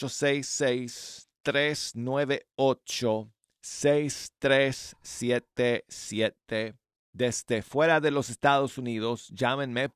1866-398-6377. Desde fuera de los Estados Unidos, llámenme